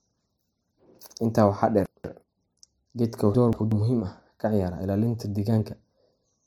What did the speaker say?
Intaa waxaa dheer, geedka wuxuu door muhiim ah ka ciyaaraa ilaalinta deegaanka,